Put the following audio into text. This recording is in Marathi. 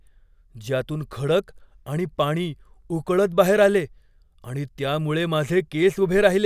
ज्यातून खडक आणि पाणी उकळत बाहेर आले आणि त्यामुळे माझे केस उभे राहिले.